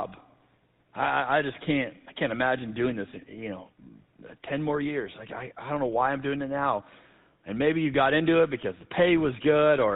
I, I just can't, I can't imagine doing this, you know, 10 more years. Like, I, I don't know why I'm doing it now. And maybe you got into it because the pay was good or